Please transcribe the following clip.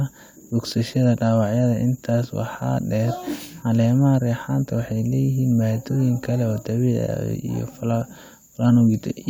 bogsashada dhaawacyada. Intaas waxaa dheer, caleemaha reexanta waxay leeyihiin maaddooyin kale oo dabiici ah sida flavonoids